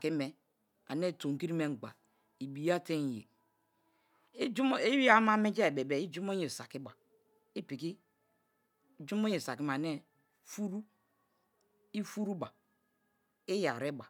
sakime ane tomikiri mengba ibiyateinye. Iyama menji bebe-e ijumoyea saki̱ba i pi̱ki̱ jumoyea sakima ane fu̱ru̱, i furuba,